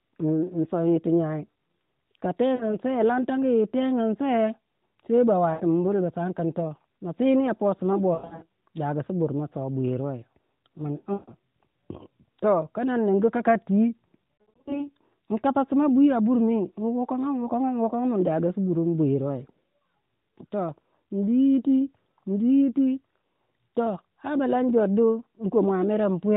in son yir tu nyai ka tegyin sei lantangi, tegyin sei ba watin buri ba sangi kin to ma siniyah poh sima bo na da gwasi burmo sor bwiruwe. Min toh kana in ningu kakari twi kan wuni in kapa sima bwi a burmi in wakonga in wokonga in da gwasi burun bwiruwei toh in dwi yiti in dwi yiti toh har ba lan jor du in kou ma mere in